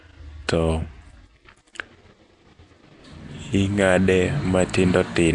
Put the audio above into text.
to ing'ade matindo tindo.